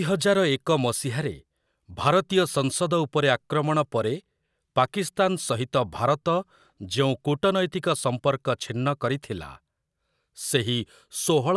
ହଜାରଏକ ମସିହାରେ ଭାରତୀୟ ସଂସଦ ଉପରେ ଆକ୍ରମଣ ପରେ ପାକିସ୍ତାନ ସହିତ ଭାରତ ଯେଉଁ କୂଟନୈତିକ ସମ୍ପର୍କ ଛିନ୍ନ କରିଥିଲା, ସେହି ଷୋହଳ